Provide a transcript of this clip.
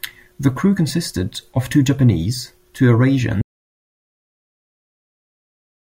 The crew consisted of two Japanese, two Eurasians,